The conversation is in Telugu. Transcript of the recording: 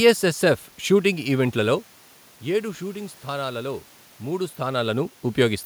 ఐఎస్ఎస్ఎఫ్ షూటింగ్ ఈవెంట్లలో, ఏడు షూటింగ్ స్థానాలలో మూడు స్థానాలను ఉపయోగిస్తారు.